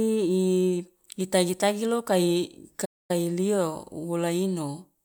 i tagi tagi lo kai kai lio wola ino,